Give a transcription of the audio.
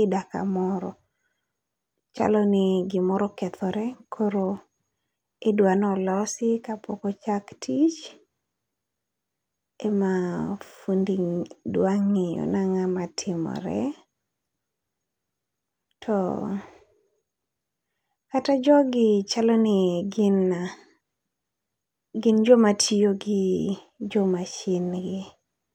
kamoro. Chalo ni gimoro okethore koro idwanolosi kapok ochak tich, ema fundi dwa ng'iyo nang'ama timore. To kata jogi chalo ni gin, gin joma tiyo gi jo mashin gi.